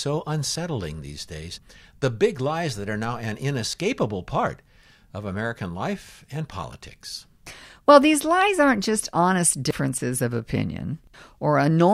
so unsettling these days the big lies that are now an inescapable part of American life and politics. Well, these lies aren't just honest differences of opinion or